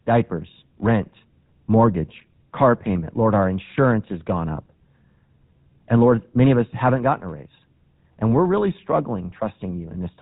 diapers, rent, mortgage, car payment. Lord, our insurance has gone up. And Lord, many of us haven't gotten a raise. And we're really struggling trusting you in this